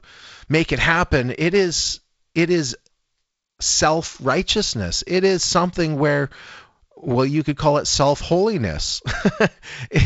make it happen, it is it is self-righteousness. It is something where well, you could call it self holiness.